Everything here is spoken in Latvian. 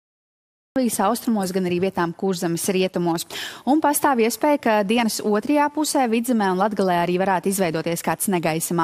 sagaidīsim Latvijas austrumos, gan arī vietām kurzemes rietumos. Un pastāv iespēja, ka dienas otrajā pusē vidzemē un Latgalē arī varētu izveidoties kāds negaisa